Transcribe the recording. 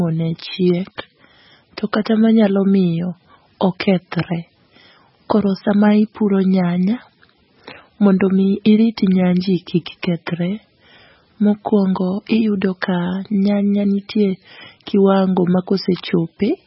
mone chiek. to kata manyalo miyo okethore. Koro sama ipuro nyanya, mondo omi irit nyanji kik kethore, mokwongo iyudo ka nyanya nitie kiwango ma kosechope,